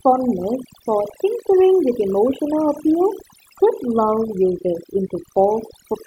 fondness for tinkering with emotional appeal could lull users into false